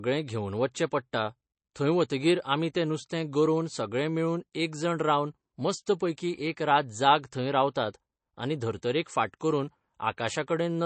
सगळें घेवन वच्चें पडटा थंय वतगीर आमी ते नुस्तें गरोवन सगळें मेळून एकजण रावन मस्त पैकी एक रात जाग थंय रावतात आनी धर्तरेक फाट करून आकाशा कडेन